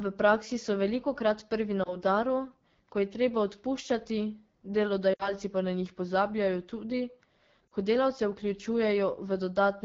v praksi so velikokrat prvi na udaru, ko je treba odpuščati, delodajalci pa na njih pozabljajo tudi, ko delavce vključujejo v dodatna